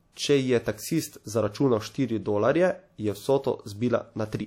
Če ji je taksist zaračunal štiri dolarje, je vsoto zbila na tri.